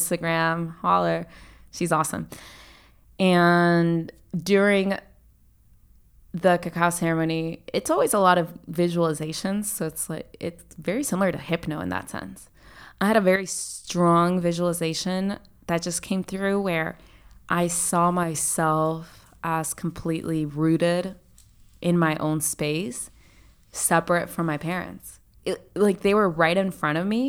Instagram. Holler. She's awesome. And during the cacao ceremony, it's always a lot of visualizations. So it's like, it's very similar to hypno in that sense. I had a very strong visualization that just came through where I saw myself as completely rooted in my own space, separate from my parents. It, like they were right in front of me,